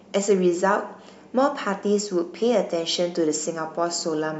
as a result more parties would pay attention to the Singapore solar